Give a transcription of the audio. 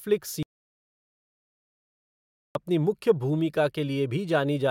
अपनी मुख्य भूमिका के लिए भी जानी